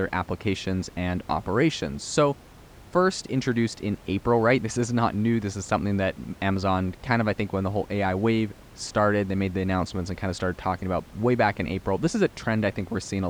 their applications and operations. So, first introduced in April, right? This is not new. This is something that Amazon kind of, I think, when the whole AI wave started, they made the announcements and kind of started talking about way back in April. This is a trend I think we're seeing a